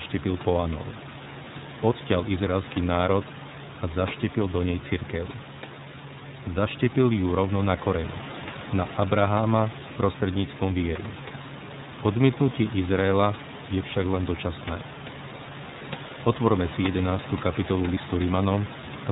zaštepil pohanov. Odtiaľ izraelský národ a zaštepil do nej cirkev. Zaštepil ju rovno na koreň, na Abraháma prostredníctvom viery. Odmietnutie Izraela je však len dočasné. Otvorme si 11. kapitolu listu Rimanom, a